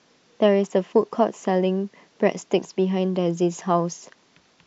there is a food court selling Breadsticks behind Dezzie's house